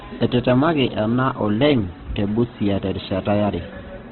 Etetemaki ena oleng te Busia terishata yare.